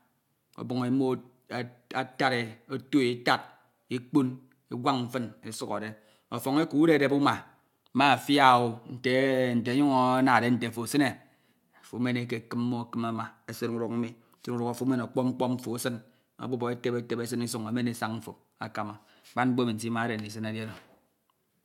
obọñe mmo atad e. oto e atad ekpoñ awon fin esukhore, ọfọñ eko udedep uma me atiaaaaa, nte ọnyuñ anade nte ofo esine, ofo emen ekekim mmo ekem ama esin unek mi, ofo emen ọkpọñ- mkpọñ mfo esin abupe etebe etebe esim isọñ emen esan mfo akama. Akpan mkpo emi nsimade ndisine edi oro.